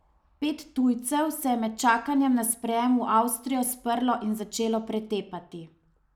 Pet tujcev se je med čakanjem na sprejem v Avstrijo sprlo in začelo pretepati.